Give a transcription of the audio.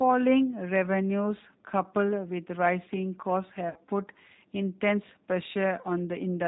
falling revenues coupled with rising cost have put intense pressure on the